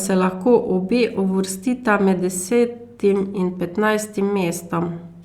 se lahko obe uvrstita med desetim in petnajstim mestom.